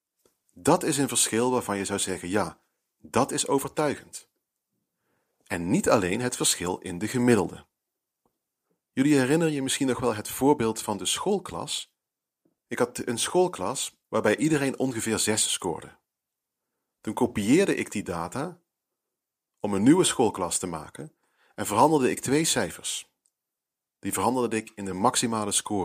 Dat is een verschil waarvan je zou zeggen: ja, dat is overtuigend. En niet alleen het verschil in de gemiddelde. Jullie herinneren je misschien nog wel het voorbeeld van de schoolklas. Ik had een schoolklas waarbij iedereen ongeveer 6 scoorde. Toen kopieerde ik die data om een nieuwe schoolklas te maken en veranderde ik twee cijfers. Die veranderde ik in de maximale score,